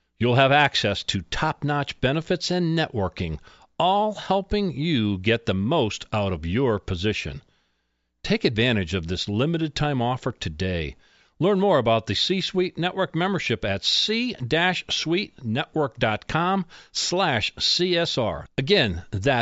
You'll have access to top notch benefits and networking all helping you get the most out of your position. Take advantage of this limited time offer today. Learn more about the C Suite Network membership at c-suitenetwork.com slash CSR. Again, that's